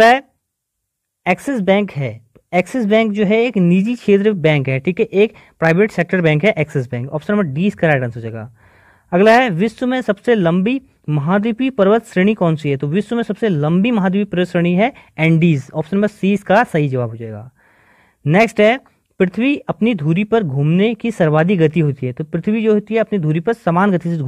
है Axis Bank है Axis Bank जो है एक निजी क्षेत्र बैंक है ठीक है एक प्राइवेट सेक्टर बैंक है Axis Bank option number D इसका राइट आंसर हो जाएगा अगला है विश्व में सबसे लंबी महाद्वीपी पर्वत श्रेणी कौन सी है तो विश्व में सबसे लंबी महाद्वीपी पर्वत श्रेणी है एंडीज ऑप्शन नंबर सी इसका सही जवाब हो जाएगा नेक्स्ट है पृथ्वी अपनी धुरी पर घूमने की सर्वाधिक गति होती है तो पृथ्वी जो होती है अपनी धुरी पर समान गति से